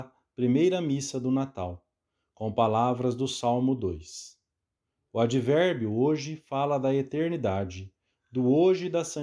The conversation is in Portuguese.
primeira missa do Natal, com palavras do Salmo 2. O advérbio hoje fala da eternidade, do hoje da